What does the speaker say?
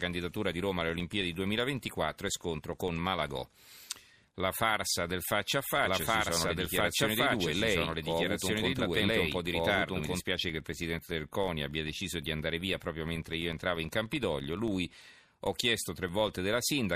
candidatura di Roma alle Olimpiadi 2024 e scontro con Malagò la farsa del faccia a faccia, ci sono le dichiarazioni dei due. Lei, ho avuto un contrattempo e un po' di ritardo, mi dispiace che il presidente del CONI abbia deciso di andare via proprio mentre io entravo in Campidoglio. Lui, ho chiesto tre volte della sindaca,